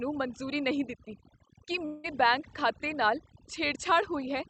ਨੂੰ ਮਨਜ਼ੂਰੀ ਨਹੀਂ ਦਿੱਤੀ। ਕੀ ਮੇਰੇ ਬੈਂਕ ਖਾਤੇ ਨਾਲ ਛੇੜਛਾੜ ਹੋਈ ਹੈ?